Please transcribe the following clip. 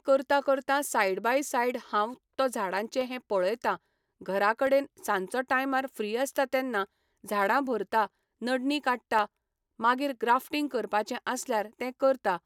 करतां करतां side by side हांव तो झाडांचें हें पळयतां घरा कडेन सांजचो टायमार फ्री आसता तेन्ना झाडां भरता नडणी काडटा मागीर ग्राफ्टींग करपाचें आसल्यार तें करता